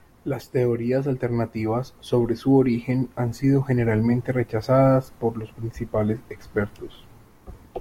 Las teorías alternativas sobre su origen han sido generalmente rechazadas por los principales expertos.